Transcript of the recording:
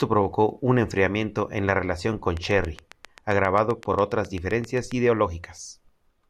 provocó un enfriamiento en la relación con Sherry, agravado por otras diferencias ideológicas.